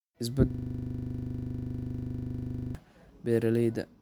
Isbeddelka beeralayda.